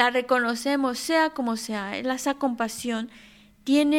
la reconocemos sea como sea, eh, esa compasión tiene